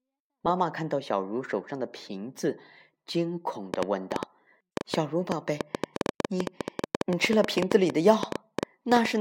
妈妈看到小茹手上的瓶子，惊恐地问道：“小茹宝贝，你你吃了瓶子里的药？那是